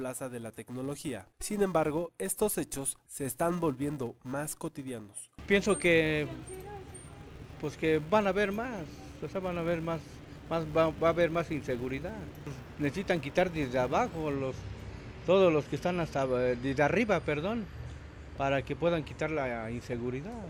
Plaza de la Tecnología. Sin embargo, estos hechos se están volviendo más cotidianos. Pienso que pues que van a haber más, van a haber más más va, a haber más inseguridad. Necesitan quitar desde abajo los, todos los que están hasta, eh, desde arriba, perdón, para que puedan quitar la inseguridad.